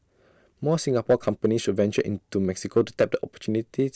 more Singapore companies should venture into Mexico to tap the opportunities